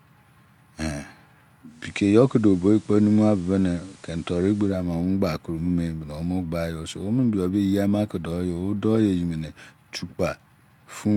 bike yoo ki duo bo yi kpo numugha bibi ni keni toru egberi ama wo mo gbaa koro mo me beni wo mo gba yi so wo mini bio be eyi ama ki dou yi wo don yo yi mini tukpa